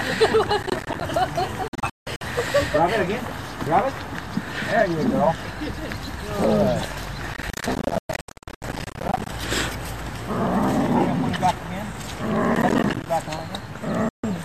Grab it again. Grab it. There you go. Good. Good. straight.